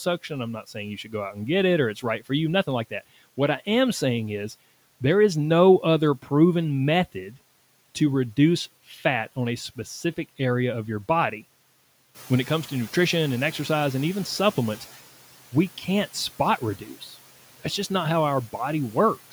liposuction. I'm not saying you should go out and get it or it's right for you, nothing like that. What I am saying is there is no other proven method to reduce fat on a specific area of your body. When it comes to nutrition and exercise and even supplements, we can't spot reduce. That's just not how our body works.